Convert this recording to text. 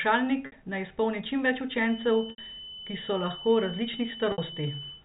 Vprašalnik naj izpolni čim več učencev, ki so lahko različnih starosti.